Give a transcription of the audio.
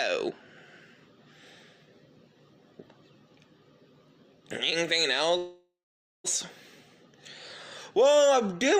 Oh. Anything else? Well, I did